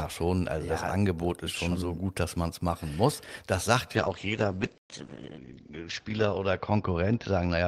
ja schon, also ja, das Angebot ist schon, schon. so gut, dass man es machen muss. Das sagt ja auch jeder Mitspieler oder Konkurrent, sagen, naja,